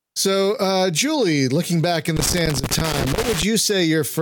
So, uh, Julie, looking back in the sands of time, what would you say your